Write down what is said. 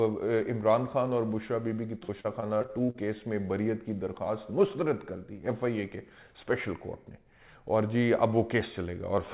عمران خان اور بشرا be be کی توشہ خانہ ٹو کیس میں بریت کی درخواست مسترد کر دی ایف آئی اے کے اسپیشل کورٹ نے اور جی اب وہ کیس چلے گا اور